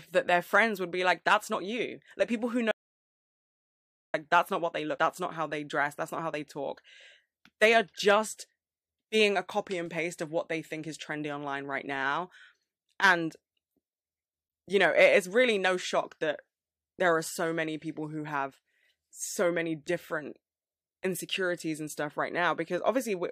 that their friends would be like, that's not you. Like people who know like, that's not what they look That's not how they dress. That's not how they talk. They are just being a copy and paste of what they think is trendy online right now. And, you know, it's really no shock that there are so many people who have so many different insecurities and stuff right now because obviously we're,